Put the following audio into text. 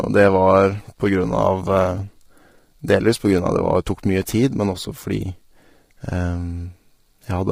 Og det var på grunn av delvis på grunn av det var tok mye tid, men også fordi jeg hadde